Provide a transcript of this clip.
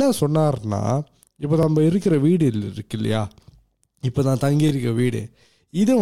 சொன்னார்னா இப்போ நம்ம இருக்கிற வீடு இருக்கு இல்லையா இப்போ நான் தங்கியிருக்க வீடு இது